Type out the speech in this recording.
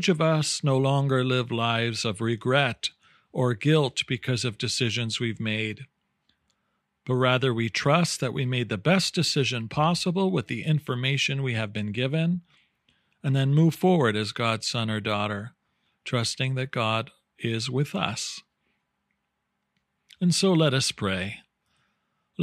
of us no longer live lives of regret or guilt because of decisions we've made, but rather we trust that we made the best decision possible with the information we have been given, and then move forward as God's son or daughter, trusting that God is with us. And so let us pray.